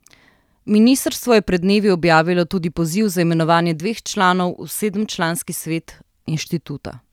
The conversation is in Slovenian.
Ministrstvo je pred dnevi objavilo tudi poziv za imenovanje dveh članov v sedemčlanski svet inštituta.